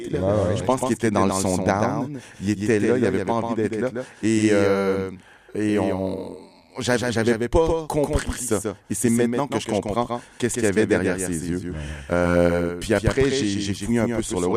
Là. Je pense qu'il était dans le son down. Il était là, il avait pas envie d'être là. Et, et on, j'avais pas compris ça. Et c'est maintenant que je comprends qu'est-ce qu'il y avait derrière ses yeux. Euh, puis après, j'ai fouillé un peu sur le